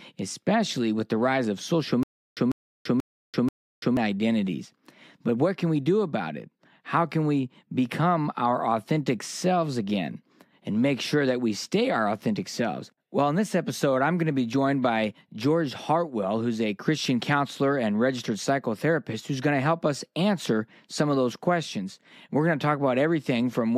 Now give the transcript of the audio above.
especially with the rise of social identities. But what can we do about it? How can we become our authentic selves again and make sure that we stay our authentic selves? Well, in this episode, I'm going to be joined by George Hartwell, who's a Christian counselor and registered psychotherapist, who's going to help us answer some of those questions. We're going to talk about everything from